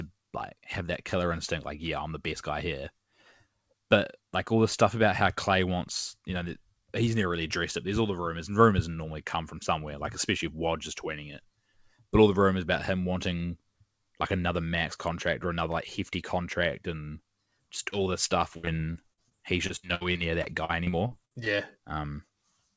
to like have that killer instinct, like, yeah, I'm the best guy here. But like all the stuff about how Klay wants, you know, he's never really addressed it. There's all the rumors, and rumors normally come from somewhere, like especially if Woj is tweeting it. But all the rumors about him wanting like another max contract or another like hefty contract and just all this stuff when he's just nowhere near that guy anymore. Yeah. Um,